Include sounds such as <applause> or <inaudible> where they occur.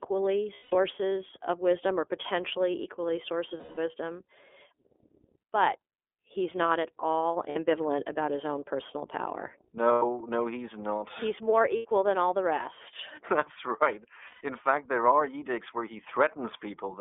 equally sources of wisdom or potentially equally sources wisdom. But he's not at all ambivalent about his own personal power. No, no, he's not. He's more equal than all the rest. <laughs> That's right. In fact, there are edicts where he threatens people